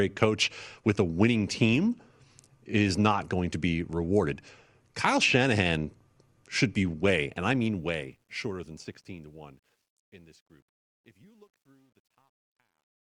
great coach with a winning team is not going to be rewarded. Kyle Shanahan should be way, and I mean way, shorter than 16 to 1 in this group. If you look through the top half